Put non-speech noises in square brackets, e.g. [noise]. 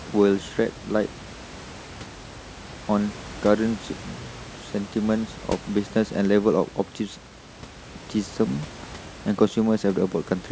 will shed light on current [unintelligible] sentiments of business and level of [unintelligible] and consumers have about the country